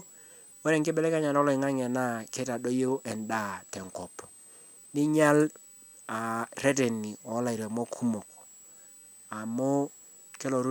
ore enkibelekenyata eloing'ang'e naa keitadoiyo endaa tenkop, neinyal rreteni o olairemok kumok amuu kelotu